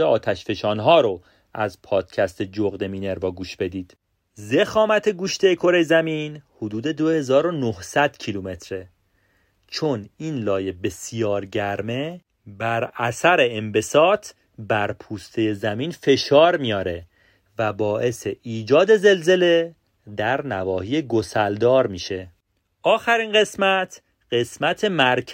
آتش فشان ها رو از پادکست جغد مینروا گوش بدید زخامت گوشته کره زمین حدود 2900 کیلومتره چون این لایه بسیار گرمه بر اثر انبساط بر پوسته زمین فشار میاره و باعث ایجاد زلزله در نواحی گسلدار میشه آخرین قسمت قسمت مرکزی